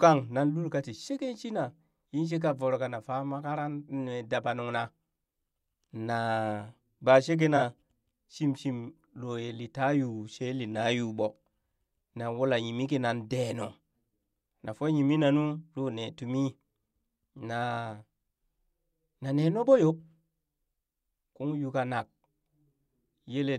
yuukang nan lul kati sheken shiina. yinshi ka voro kana fa makaran dabanung na na baa shekeena shimshim loo yee lita yuu, she linaa yuu ɓoo na wulaa yimi kina dee nu nafoo yimi nanuu loo ne tumi naa nane noɓo yoo kung yuu kanak yelee